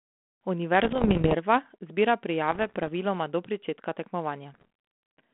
Univerzum Minerva zbira prijave praviloma do pričetka tekmovanja.